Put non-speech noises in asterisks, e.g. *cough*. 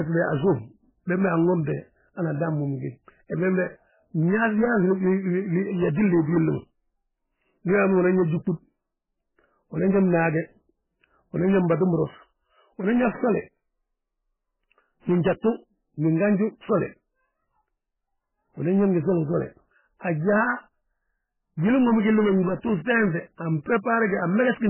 bi asów, bembe anwomte, hana adaa momi giŋ. Wembe wi yaaŧi yaaŧi *hesitation* yetin liiti willi ma; Ndu uyaa mo unan yaa júɓúd, unan bnaage, unan yaa mbatu buros, unan yaa fsole, ngi gjagtu, ngi ganju, gsole, unan yaa ngi selu usole. Ajaa, gwilin womi gilli ma gdúbatu, ŧenŧe anbberebare gi, anmeges gi